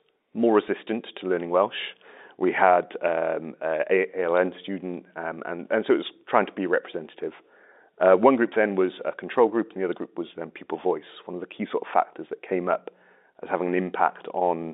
more resistant to learning Welsh. We had um, a ALN student, um, and, and so it was trying to be representative. Uh, one group then was a control group, and the other group was then pupil voice. One of the key sort of factors that came up as having an impact on